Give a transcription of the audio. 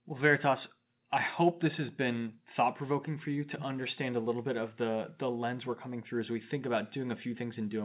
Well, Veritas, I hope this has been thought provoking for you to understand a little bit of the, the lens we're coming through as we think about doing a few things and do